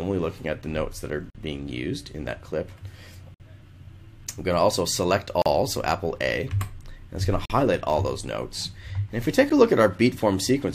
only looking at the notes that are being used in that clip. I'm going to also select all, so Apple A. And it's going to highlight all those notes. And if we take a look at our beatform sequencer